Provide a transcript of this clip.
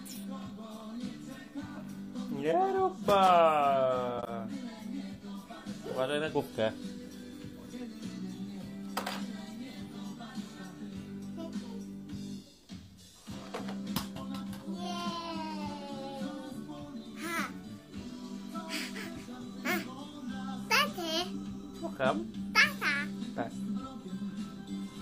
Nie rupa! Uważaj na główkę. Kocham. Tata. Tak.